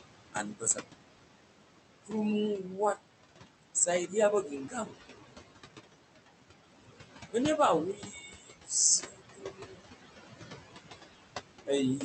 a nu kpa̱ san. Krum waat sai ryya ba̱gungang, ba̱nyet ba a̱ wui byyi, krum ni